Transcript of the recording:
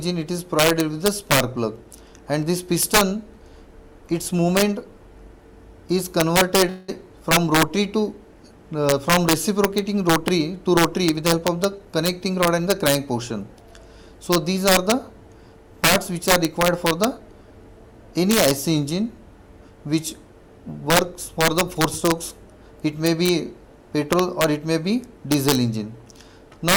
engine it is provided with the spark plug and this piston its movement is converted from rotary to uh, from reciprocating rotary to rotary with the help of the connecting rod and the crank portion. So these are the parts which are required for the any IC engine which works for the four strokes it may be petrol or it may be diesel engine. Now